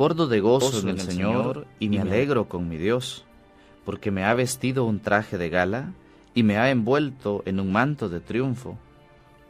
de gozo en el Señor y me alegro con mi Dios, porque me ha vestido un traje de gala y me ha envuelto en un manto de triunfo,